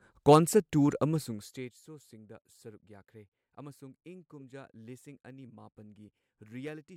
concert tour ꯑꯃꯁꯨꯡ stage ꯁꯣꯁꯤꯡꯗ ꯁꯔꯨꯛ ꯌꯥꯈ꯭ꯔꯦ, ꯑꯃꯁꯨꯡ ꯏꯪ ꯀꯨꯝꯖꯥ ꯂꯤꯁꯤꯡ ꯑꯅꯤ ꯃꯥꯄꯟꯒꯤ ꯔꯤꯌꯦꯂꯤꯇꯤ